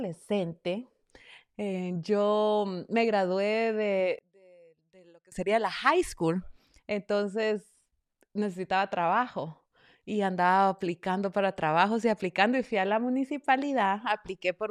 adolescente, eh, yo me gradué de, lo que sería la high school, entonces necesitaba trabajo y andaba aplicando para trabajos y aplicando y fui a la municipalidad, apliqué por